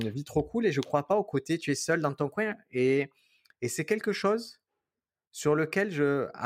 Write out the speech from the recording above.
une vie trop cool, et je crois pas aux côtés, tu es seul dans ton coin, et, et c'est quelque chose sur lequel je, à